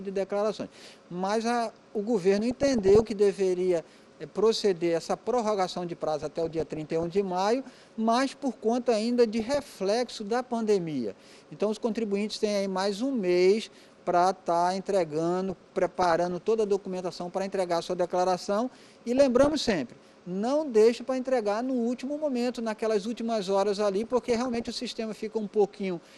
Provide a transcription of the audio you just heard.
de declarações. Mas a, o governo entendeu que deveria é, proceder essa prorrogação de prazo até o dia 31 de maio, mas por conta ainda de reflexo da pandemia. Então, os contribuintes têm aí mais um mês para estar tá entregando, preparando toda a documentação para entregar a sua declaração. E lembramos sempre, não deixe para entregar no último momento, naquelas últimas horas ali, porque realmente o sistema fica um pouquinho